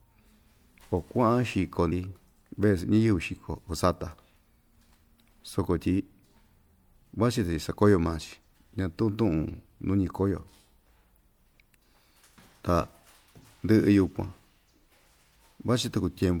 o kuaꞌan xiko‑ndi veꞌe‑ch ñiyɨvɨ xiko o sata soko tyi vachi tyi sakoyo maa‑chi ñatuu tuꞌun nuñi ikoyo ta ndɨꞌɨ yukuan vachi tuku tiempu